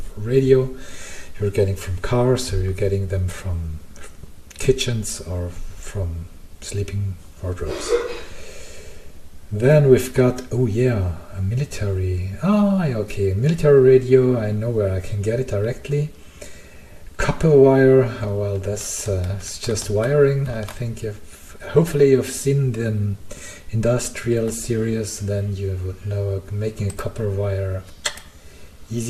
radio you're getting from cars or you're getting them from kitchens or from sleeping wardrobes then we've got, oh yeah, a military. Ah, okay, military radio, I know where I can get it directly. Copper wire, oh, well, that's uh, just wiring. I think if hopefully you've seen the um, industrial series, then you would know making a copper wire easy